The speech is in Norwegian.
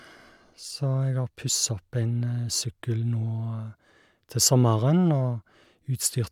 Så jeg har pussa opp en sykkel nå til sommeren, og utstyrt